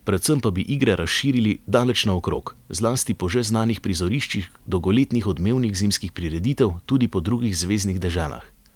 Predvsem pa bi igre razširili daleč naokrog, zlasti po že znanih prizoriščih dolgoletnih odmevnih zimskih prireditev, tudi po drugih zveznih deželah.